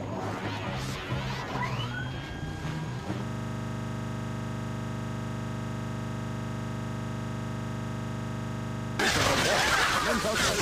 stronger